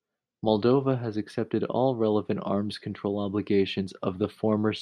Moldova has accepted all relevant arms control obligations of the former